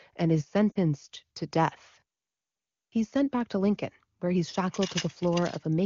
and is sentenced to death. He's sent back to Lincoln, where he's shackled to the floor of a